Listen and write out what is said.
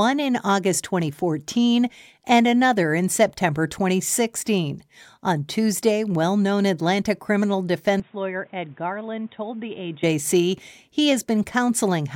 in August 2014 and another in September 2016. On Tuesday, well known Atlanta criminal defense lawyer Ed Garland told the AJC he has been counseling